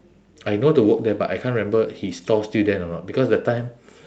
I know to walk there but I can't remember his stall still there or not because that time